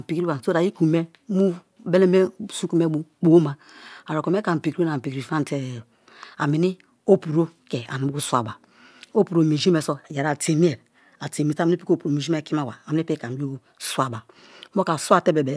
pikiriba so that iku me mu belema suku bio mu kpoma a oko me ke ani pikiri pikiri famate-e ameni opuro ke ani bio swaba, opu ro minji me ekima ba a meni piki ke anibio swaba, opu ro minji me so yeri atemiye, temi te amini piki opuro minji me ekima ba a meni piki ke ani bio swaba a swate bebe-e